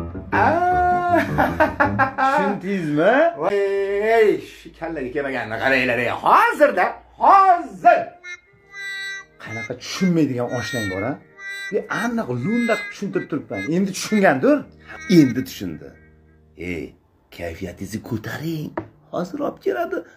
tushundingizmi voy kallaga kelmaganini qaranglar ey hozirda hozir qanaqa tushunmaydigan oshnang bor a aniq lunda qilib tushuntirib turibman endi tushungandir endi tushundi ey kayfiyatingizni ko'taring hozir olib keladi